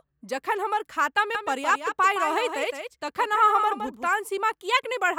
जखन हमर खातामे पर्याप्त पाइ रहैत अछि तखन अहाँ हमर भुगतान सीमा किएक नहि बढ़ा